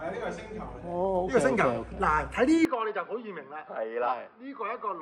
係呢個星球。哦。呢個星球嗱，睇呢個你就好易明啦。係啦。呢個一個